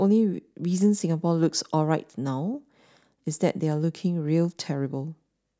only ray reason Singapore looks alright now is that they are looking real terrible